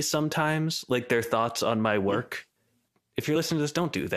sometimes like their thoughts on my work. if you're listening to this, don't do